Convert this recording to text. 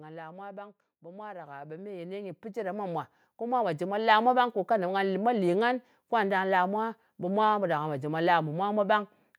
nga la mwa ɓang. Ɓe mwa ɗak-a ɓe me ye nenɨ nyɨ pɨ je ɗa mwa mwā, ko mwa mwā jɨ mwa la mwa ɓang, ko kanda nga, nga, mwa lè ngan ka nga nɗa la mwa, ɓe mwa ɗak-a ɓe mwa jɨ mwa la mɨ mwa mwa ɓang,